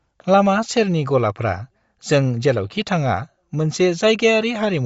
लामा-सेरनि गलाफ्रा जों जेरावखि थाङा मोनसे जायगायारि हारिमुनि